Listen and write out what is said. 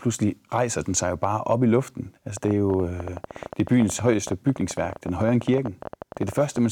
pludselig rejser den sig jo bare op i luften. Altså, det er jo øh, det er byens højeste bygningsværk, den er højere end kirken. Det er det første, man